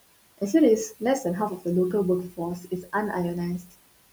as it is less than half of the local workforce is unionised